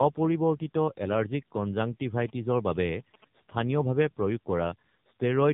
অপৰিৱৰ্তিত এলাৰ্জিক কনজাংটিভাইটিছৰ বাবে স্থানীয়ভাৱে প্ৰয়োগ কৰা ষ্টেৰইড